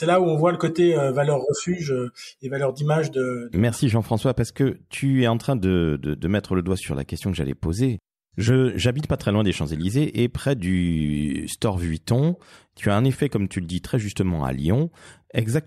là où on voit le côté euh, valeur refuge euh, et valeur d'image de, Merci Jean-François, parce que tu es en train de, mettre le doigt sur la question que j'allais poser. Je j'habite pas très loin des Champs-Élysées et près du store Vuitton, tu as un effet comme tu le dis très justement à Lyon, exactement